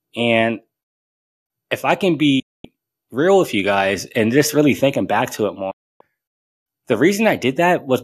And if I can be real with you guys and just really thinking back to it more, the reason I did that was